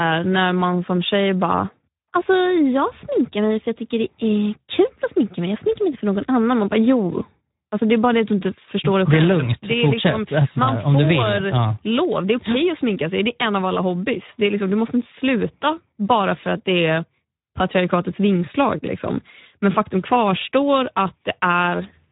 här, när man som tjej bara, alltså jag sminkar mig för jag tycker det är kul att sminka mig. Jag sminkar mig inte för någon annan. Man bara, jo, Alltså det är bara det att du inte förstår det själv. Det är lugnt, det är fortsätt. Liksom, alltså man här, om du vill. Ja. lov. Det är okej okay att sminka sig. Det är en av alla hobbys. Det är liksom, du måste inte sluta bara för att det är patriarkatets vingslag. Liksom. Men faktum kvarstår att det är